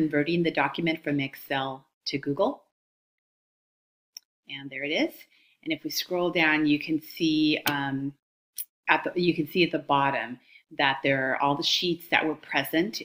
converting the document from Excel to Google. And there it is. And if we scroll down, you can see um, at the, you can see at the bottom that there are all the sheets that were present